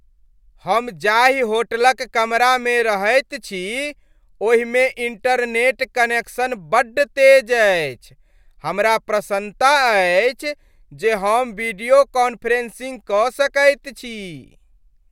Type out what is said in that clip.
हम जाहि होटलक कमरामे रहैत छी ओहिमे इंटरनेट कनेक्शन बड्ड तेज अछि। हमरा प्रसन्नता अछि जे हम वीडियो कॉन्फ्रेंसिंग कऽ सकैत छी।